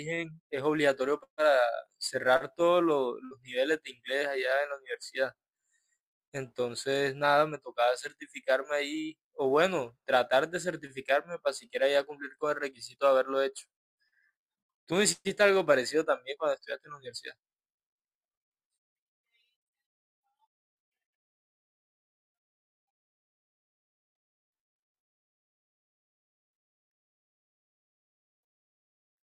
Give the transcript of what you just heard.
exigen, es obligatorio para cerrar todos lo- los niveles de inglés allá en la universidad. Entonces, nada, me tocaba certificarme ahí, o bueno, tratar de certificarme para siquiera ya cumplir con el requisito de haberlo hecho. Tú hiciste algo parecido también cuando estudiaste en la universidad.